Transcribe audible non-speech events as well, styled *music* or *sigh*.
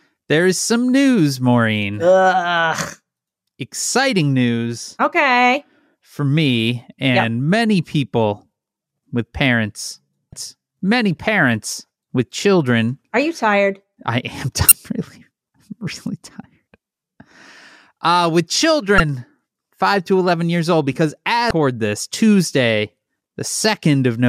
There is some news, Maureen. Ugh. Exciting news. Okay. For me and yep. many people with parents, parents, many parents with children. Are you tired? I am *laughs* tired. I'm really, really tired. Uh, with children five to 11 years old, because as record this Tuesday, the 2nd of